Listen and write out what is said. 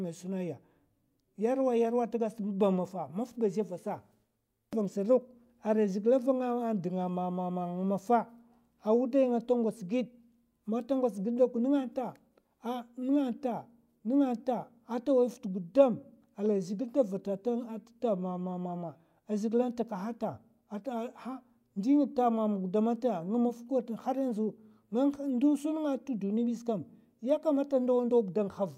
man è suna ya. yarwa yarwa ta gad sba nba mafa, maf ba zhè vasa sdok arai maf zhè vasa arai zhègila vanga a dnga mamama ngmafa a wudai nga ta ngwats gid. man ta ngwats gid dok nènga nt'ta a nènga nt'ta ata wai vat gudam arai zhèhil da vata an dta mamama a zhègilan takahata ata ha ndi gid ta mam gudam nta haryan zu ndun sun'ng t'duniya bis kam ya kamata ndawa ndawa da ng'ha